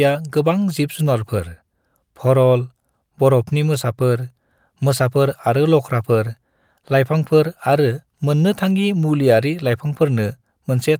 गोबां जिब जुनारफोर (भरल, बर'फनि मोसाफोर, मोसाफोर आरो लख्राफोर), लाइफांफोर आरो मोननो थाङि मुलियारि लाइफांफोरनो मोनसे